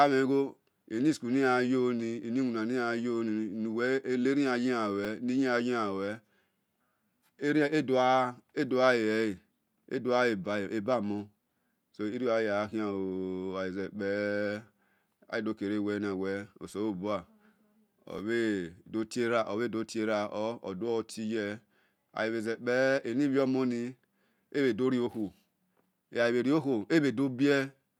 mhe gho eni school ni la yoni eni wina ni lan lue-le ni nari an iyian yi ian lue edogha lelele edo gha leba omon so irio aya gha khia ooo aghai ze kpe ado kere wel ghe oselobua obho dor tie-ra or odor ti iye aghai zekpe eni bhiomoni ebhe dorio khuo eghai riokhuo ebhe dor bie